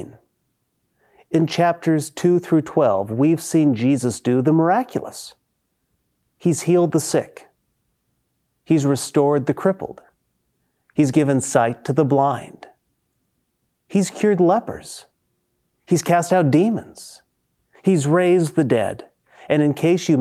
in chapters 2 through 12, we've seen Jesus do the miraculous. He's healed the sick. He's restored the crippled. He's given sight to the blind. He's cured lepers. He's cast out demons. He's raised the dead. And in case you